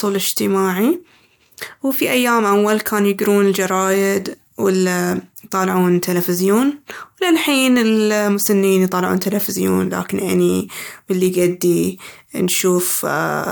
الاجتماعي. وفي أيام أول كانوا يقرون الجرايد ويطالعون تيلفزيون، وللحين المسنين يطالعون تيلفزيون، لكن أني واللي قدي نشوف